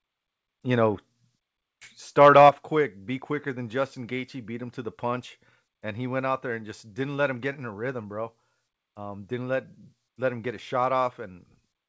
you know, start off quick, be quicker than Justin Gaethje, beat him to the punch, and he went out there and just didn't let him get in a rhythm, bro. Um, didn't let let him get a shot off, and